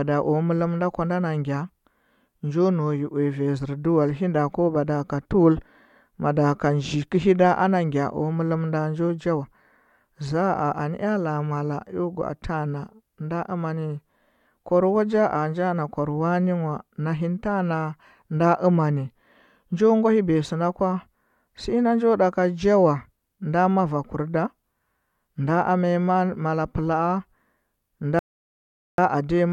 Mada o mɚɚmnda kwanda na ngya, nja nau yi uya rai zɚr dual hinda ko mada ka tɚwɚl, mada ka nji kɚhi da ana gya o mɚlɚ nynda njo jawa za, anɚ eo la mala eo gwaa tanghna, ndara amani z kwar wa jaz ah njana kwar wane nwa, nahin tanghna ndar mani? Nje ngwahibuya sɚnda kwa sɚlnda njo ɗka jawa, nda marakur da, nda amanyi ma mala plan, nda adanyi